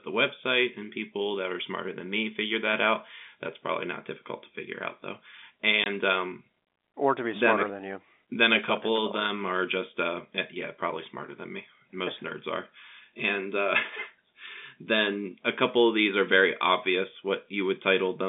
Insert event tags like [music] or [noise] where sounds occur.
the website and people that are smarter than me figured that out. That's probably not difficult to figure out though. And, um, or to be smarter a, than you. Then That's a couple of them are just, uh, yeah, probably smarter than me. Most nerds are. And, uh, [laughs] then a couple of these are very obvious what you would title